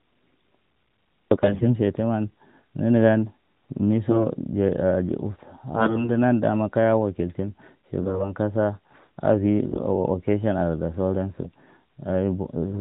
kashim shettiman nanagan miso, har amdd nan dama kaya wakilchin shugaban kasa avi occasion are da sa su, ai,